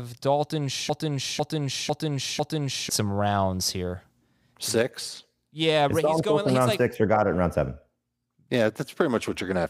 Dalton some rounds here. Six. Yeah, he's going. He's round like, six or got it in round seven. Yeah, that's pretty much what you're going to have